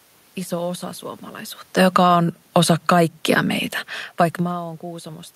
iso osa suomalaisuutta, joka on osa kaikkia meitä. Vaikka mä oon Kuusamosta,